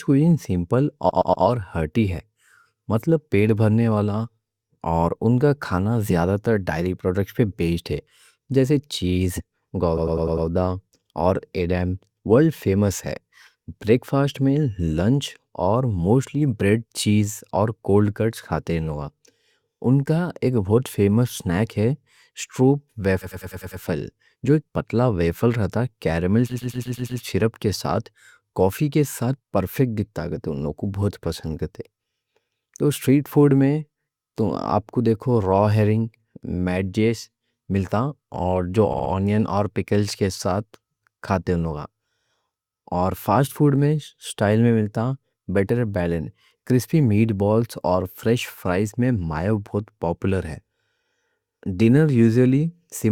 کوئزین سمپل اور ہارٹی رہتا۔ مطلب پیٹ بھرنے والا، اور ان کا کھانا زیادہ تر ڈیری پروڈکٹس پہ بیسڈ رہتا۔ جیسے چیز، گاؤڈا اور ایڈم ورلڈ فیمس ہے۔ بریکفاسٹ، لنچ اور موسٹلی بریڈ، چیز اور کولڈ کٹس کھاتے۔ ان کا ایک بہت فیمس سنیک ہے سٹروپ وافل، جو ایک پتلا وافل رہتا، کیریمل شربت کے ساتھ۔ کافی کے ساتھ پرفیکٹ گتے، ان لوگوں کو بہت پسند گتے۔ اسٹریٹ فوڈ میں تو آپ کو دیکھو را ہیرنگ۔ میٹ جیسے ملتا ہے، اور جو آنین اور پکلز کے ساتھ کھاتے ان لوگا۔ اور فاسٹ فوڈ میں اسٹائل میں ملتا بٹر بالن، کرسپی میٹ بالز، اور فریش فرائز میں مایو بہت پاپولر ہے۔ ڈنر یوزولی